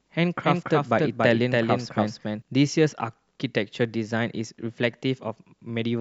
handcrafted by Italian craftsmen this year's architecture design is reflective of medieval